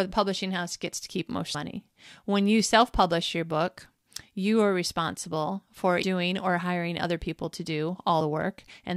the publishing house gets to keep most money. When you self publish your book, you are responsible for doing or hiring other people to do all the work, and